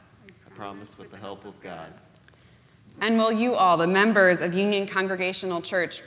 I promise with the help of God. And will you all, the members of Union Congregational Church,